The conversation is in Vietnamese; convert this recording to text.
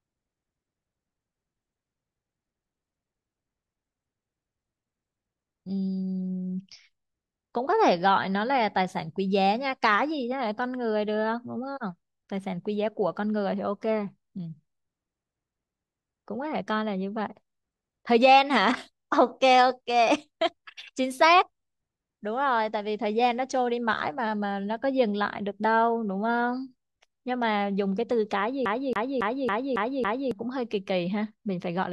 Ừm, cũng có thể gọi nó là tài sản quý giá nha cái gì chứ là con người được đúng không tài sản quý giá của con người thì ok ừ. cũng có thể coi là như vậy thời gian hả ok ok chính xác đúng rồi tại vì thời gian nó trôi đi mãi mà mà nó có dừng lại được đâu đúng không nhưng mà dùng cái từ cái gì cũng hơi kỳ kỳ ha mình phải gọi